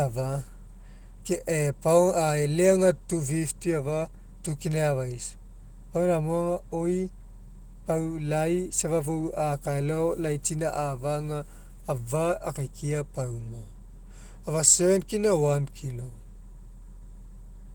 afa ke eapao e'ele aga two fifty afa two kina afaisa pau namo aga oi pau lai safa fou a kaealao laitsi a'afa aga afa akaikiai pauma afa seven kina one kilo